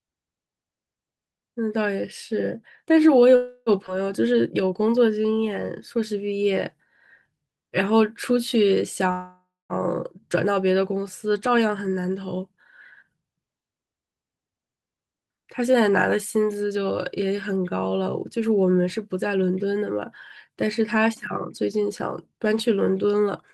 那倒也是。但是我有朋友就是有工作经验，硕士毕业，然后出去想转到别的公司，照样很难投。他现在拿的薪资就也很高了，就是我们是不在伦敦的嘛，但是他想最近想搬去伦敦了，